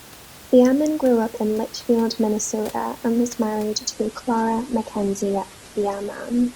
Bierman grew up in Litchfield, Minnesota and was married to Clara McKenzie Bierman.